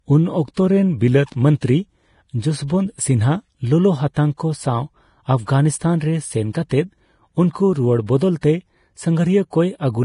ᱩᱱ ᱚᱠᱛᱚᱨᱮᱱ ᱵᱤᱞᱟᱹᱛ ᱢᱚᱱᱛᱨᱤ ᱡᱚᱥᱵᱚᱱᱛ ᱥᱤᱱᱦᱟ ᱞᱚᱞᱚ ᱦᱟᱛᱟᱝ ᱠᱚ ᱥᱟᱣ ᱟᱯᱷᱜᱟᱱᱤᱥᱛᱷᱟᱱ ᱨᱮ ᱥᱮᱱ ᱠᱟᱛᱮᱫ ᱩᱱᱠᱩ ᱨᱩᱣᱟᱹᱲ ᱵᱚᱫᱚᱞ ᱛᱮ ᱥᱟᱸᱜᱷᱟᱨᱤᱭᱟᱹ ᱠᱚᱭ ᱟᱹᱜᱩ